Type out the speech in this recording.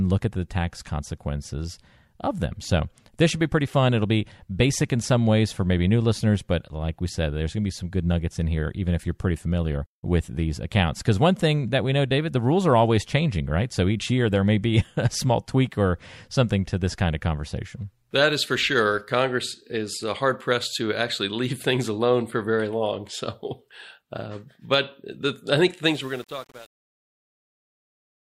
look at the tax consequences of them. So this should be pretty fun. It'll be basic in some ways for maybe new listeners, but like we said, there's going to be some good nuggets in here, even if you're pretty familiar with these accounts. Because one thing that we know, David, the rules are always changing, right? So each year there may be a small tweak or something to this kind of conversation. That is for sure. Congress is uh, hard pressed to actually leave things alone for very long. So, uh, but the, I think the things we're going to talk about today are are